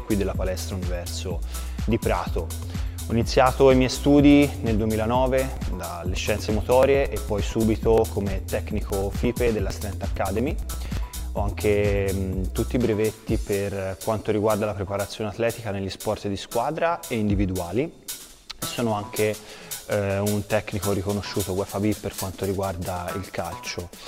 qui della palestra Universo di Prato. Ho iniziato i miei studi nel 2009 dalle scienze motorie e poi subito come tecnico FIPE della Strength Academy. Ho anche ehm, tutti i brevetti per quanto riguarda la preparazione atletica negli sport di squadra e individuali. Sono anche eh, un tecnico riconosciuto UEFA B per quanto riguarda il calcio.